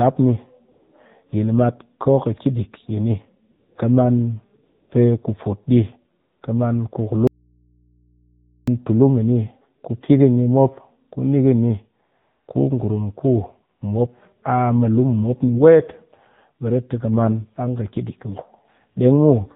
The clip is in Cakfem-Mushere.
ni yi nimat ko ka ki ɗik yini, ka man pe ku put ɗi, kaman kuk luu tulu mini, ku pigin ni mop ku nigin ku ngurum ku mop a ku a mu lu mu mop ni wet ɓe ret ti ka man dang ka man ka ki ɗi ni, ɗeng muw ka